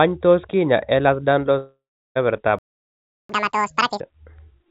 Wany tos kinya Ehlers danlos kebebertab dermatosparaxis?